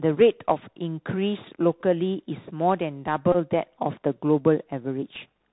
the rate of increase locally is more than double that of the global average